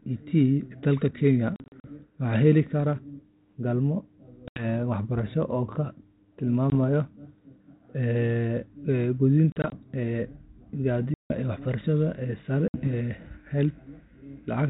ee dalka Kenya waxay heli karaan kaalmo waxbarasho oo ka timaadda Guddiga Amaahda Waxbarashada Sare HELB. Lacagta